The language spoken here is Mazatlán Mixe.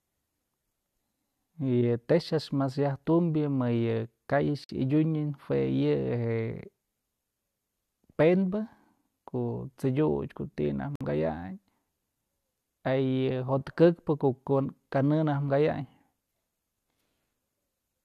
Yë tex a'ax mas yaj tumbyë mayë ka'ay a'ax adyunën jue yë je'e pënbë ku'u t'sëdyut ko'o ti naj kayan ayë jo'ot këkpë ku ko'o nak kanë dun kayayn.